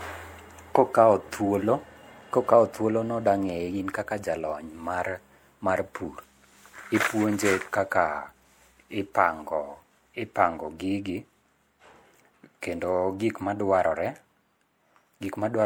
kokao thuolo. Kokao thuolo ni odwa ngéye, in kaka jalony mar, mar pur, ipunje kaka, kaka ipango, ipango gigi kendo gik madwarore. Gik